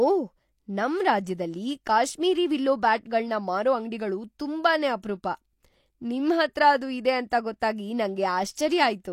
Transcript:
ಓಹ್! ನಮ್‌ ರಾಜ್ಯದಲ್ಲಿ ಕಾಶ್ಮೀರಿ ವಿಲ್ಲೋ ಬ್ಯಾಟ್‌ಗಳ್ನ ಮಾರೋ ಅಂಗ್ಡಿಗಳು ತುಂಬಾನೇ ಅಪ್ರೂಪ. ನಿಮ್ಹತ್ರ ಅದು ಇದೆ ಅಂತ ಗೊತ್ತಾಗಿ ನಂಗೆ ಆಶ್ಚರ್ಯ ಆಯ್ತು.